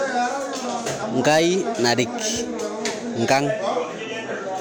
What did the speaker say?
Ngai naarik nkang